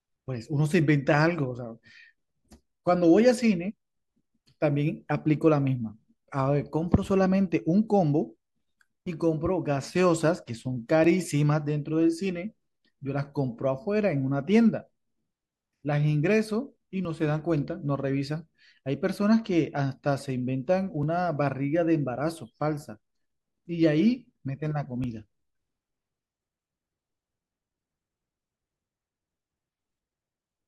pues uno se inventa algo. o sea, Cuando voy a cine, también aplico la misma. A ver, compro solamente un combo y compro gaseosas que son carísimas dentro del cine. Yo las compro afuera en una tienda. Las ingreso y no se dan cuenta, no revisan. Hay personas que hasta se inventan una barriga de embarazo falsa y ahí meten la comida.